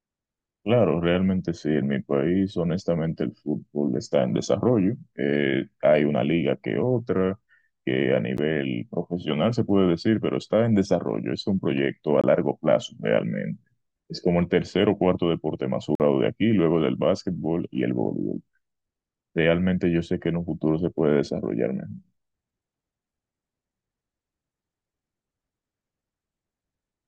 claro, realmente sí. En mi país, honestamente, el fútbol está en desarrollo. Eh, hay una liga que otra, que a nivel profesional se puede decir, pero está en desarrollo. Es un proyecto a largo plazo, realmente. Es como el tercer o cuarto deporte más jugado de aquí, luego del básquetbol y el voleibol. Realmente yo sé que en un futuro se puede desarrollar mejor.